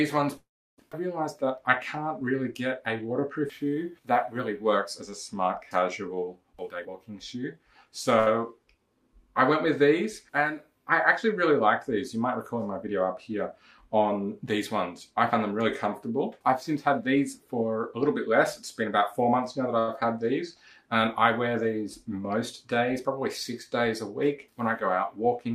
ones realized that I can't really get a waterproof shoe that really works as a smart casual all day walking shoe. So I went with these and I actually really like these. You might recall in my video up here on these ones. I found them really comfortable. I've since had these for a little bit less. It's been about four months now that I've had these and I wear these most days, probably six days a week when I go out walking